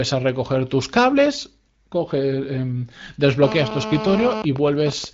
a recoger tus cables, Em, desbloqueas tu escritorio y vuelves